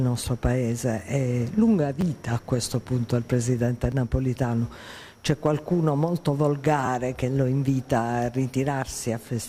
nostro Paese È lunga vita a questo punto il Presidente napolitano. C'è qualcuno molto volgare che lo invita a ritirarsi a